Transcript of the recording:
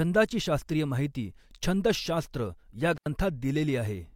छंदाची शास्त्रीय माहिती छन्दःशास्त्र या ग्रंथात दिलेली आहे.